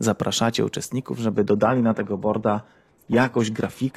zapraszacie uczestników, żeby dodali na tego boarda jakąś grafikę,